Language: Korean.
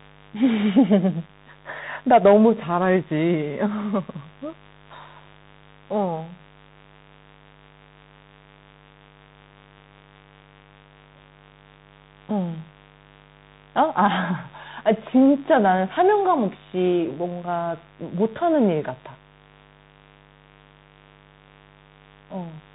나 너무 잘 알지. 어, 응. 어? 아, 아, 진짜 나는 사명감 없이 뭔가 못하는 일 같아. 어,